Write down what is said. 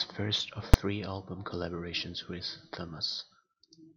first of three album collaborations with Thomas.